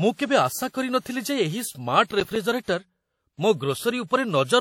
ମୁଁ କେବେ ଆଶା କରିନଥିଲି ଯେ ଏହି ସ୍ମାର୍ଟ ରେଫ୍ରିଜେରେଟର୍ ମୋ ଗ୍ରୋସରୀ ଉପରେ ନଜର